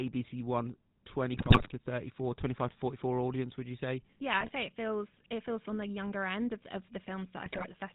ABC One 25 to 34 25 to 44 audience would you say yeah i say it feels it feels on the younger end of, of the films that i saw at the